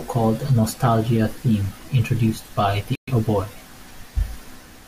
so-called 'Nostalgia' theme introduced by the oboe.